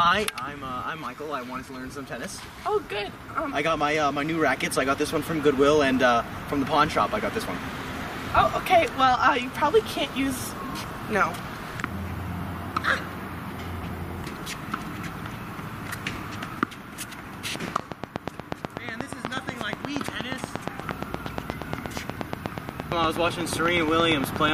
Hi, I'm uh, I'm Michael. I wanted to learn some tennis. Oh, good. Um, I got my uh, my new So I got this one from Goodwill and uh, from the pawn shop. I got this one. Oh, okay. Well, uh, you probably can't use. No. Man, this is nothing like Wii tennis. I was watching Serena Williams play